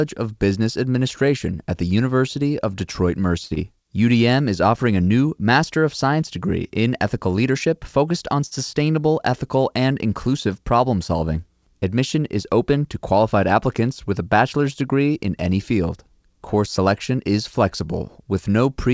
of Business Administration at the University of Detroit Mercy. UDM is offering a new Master of Science degree in ethical leadership focused on sustainable, ethical, and inclusive problem solving. Admission is open to qualified applicants with a bachelor's degree in any field. Course selection is flexible, with no